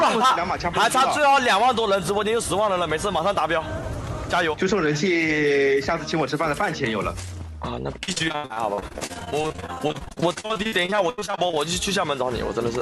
了，还差最后两万多人，直播间就十万人了，没事，马上达标，加油。就剩人气，下次请我吃饭的饭钱有了。啊，那必须安排，好吧，我我我高低等一下我就下播，我就去厦门找你，我真的是